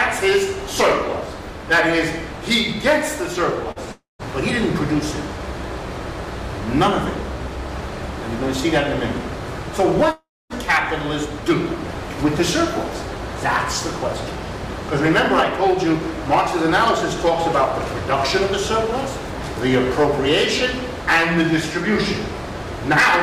That's his surplus. That is, he gets the surplus, but he didn't produce it. None of it. And you're going to see that in a minute. So what capitalist do with the surplus? That's the question. Because remember I told you Marx's analysis talks about the production of the surplus, the appropriation, and the distribution. Now